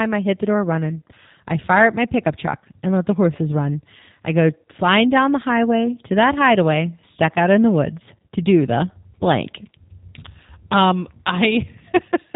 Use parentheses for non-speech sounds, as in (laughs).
time, I hit the door running. I fire up my pickup truck and let the horses run. I go flying down the highway to that hideaway stuck out in the woods to do the blank. Um, I (laughs)